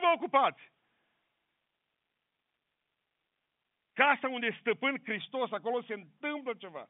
vă ocupați? Casa unde e stăpân Hristos, acolo se întâmplă ceva.